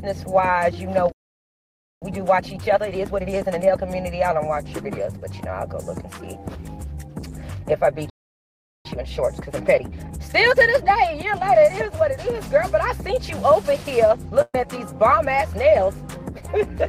wise you know we do watch each other it is what it is in the nail community i don't watch your videos but you know i'll go look and see if i beat you in shorts because i'm petty still to this day a year later it is what it is girl but i seen you over here looking at these bomb ass nails